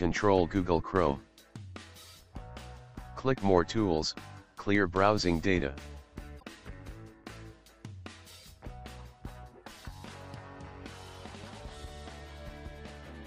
Control Google Chrome. Click More Tools, Clear Browsing Data.